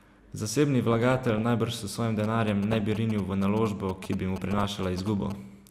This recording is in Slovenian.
Zasebni vlagatelj najbrž s svojim denarjem ne bi rinil v naložbo, ki bi mu prinašala izgubo.